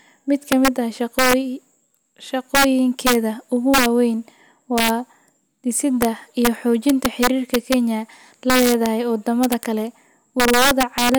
Mid ka mid ah shaqooyinkeeda ugu waaweyn waa dhisidda iyo xoojinta xiriirka Kenya la leedahay wadamada kale, ururada